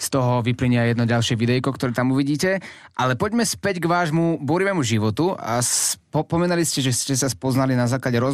z toho vyplynia jedno ďalšie videjko, ktoré tam uvidíte. Ale poďme späť k vášmu borivému životu a pomenali ste, že ste sa spoznali na základe